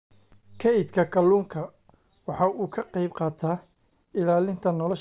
Kaydka kalluunka waxa uu ka qayb qaataa ilaalinta nolosha